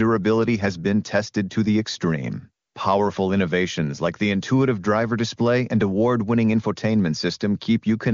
durability has been tested to the extreme. Powerful innovations like the intuitive driver display and award winning infotainment system keep you